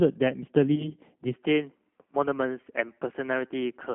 that Mister Lee disdained monuments and personality cults